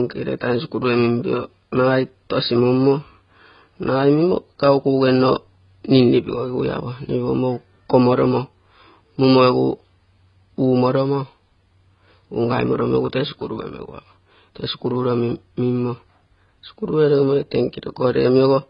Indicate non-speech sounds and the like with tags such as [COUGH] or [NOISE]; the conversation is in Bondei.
nkile hata nskuru enimbiwa, noai toasimuma, namumuhimu wakukaoko ugweno ni mwimwi wawiyaba nighweno komoroma. Mumagu [HESITATION] umoroma, ungaimorome hutaishkuru memewa, utaishkuru ulami mma, shkuru wali yote mkipokelemiwa,